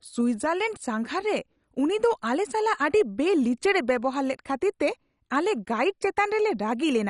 ᱥᱩᱭᱡᱟᱨᱞᱮᱹᱱᱰ ᱥᱟᱸᱜᱷᱟᱨ ᱨᱮ ᱩᱱᱤᱫᱚ ᱟᱞᱮ ᱥᱟᱞᱟᱜ ᱟᱹᱰᱤ ᱵᱮᱼᱲᱤᱪᱟᱹᱲ ᱮ ᱵᱮᱣᱦᱟᱨ ᱞᱮᱫ ᱠᱷᱟᱹᱛᱤᱨᱛᱮ ᱟᱞᱮ ᱜᱟᱹᱭᱤᱰ ᱪᱮᱛᱟᱱ ᱨᱮᱞᱮ ᱨᱟᱹᱜᱤ ᱞᱮᱱᱟ